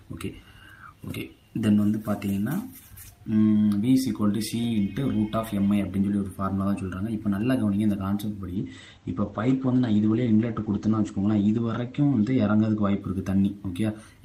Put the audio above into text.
okay okay then வந்து பார்த்தீங்கன்னா V is equal to C into root of MI அப்படின்னு சொல்லி ஒரு ஃபார்முலா தான் சொல்கிறாங்க இப்போ நல்லா கவனிங்க இந்த கான்செப்ட் படி இப்போ பைப் வந்து நான் இது வழியாக இன்லெட் கொடுத்தேன்னா வச்சுக்கோங்களேன் இது வரைக்கும் வந்து இறங்கிறதுக்கு வாய்ப்பு இருக்குது தண்ணி ஓகே